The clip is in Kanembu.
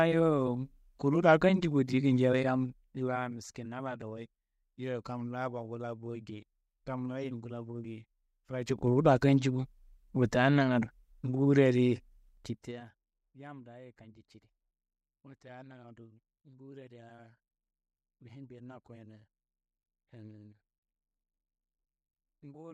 yowo kuluwu daa kanci bo diye kinjalayi yam laa miskinaá laa dowuyi, yowo kam laa abangu laa bo- ye diye, kam laa ayiyengu laa bo- ye diye, racu kuluwu daa kanci bo wote adi nangando nguri adi citea yam dayiye kance cedi. Wote adi nangando, nguri adi aa mihimbe na koyina, nguri